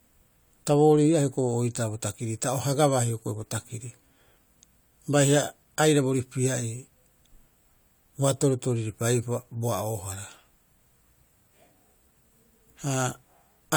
Ta booriiaa hioko'i oitaa bo takirii, ta o hagabaa hioko'i bo takiri. Baiha aira boorii pia'ii uaha toritoriripaiupa bo a'oohara. Ha